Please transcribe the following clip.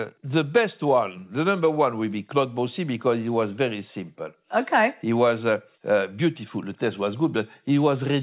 the best one, the number one will be Claude Bosi because it was very simple. Okay. He was uh, uh, beautiful. The test was good, but he was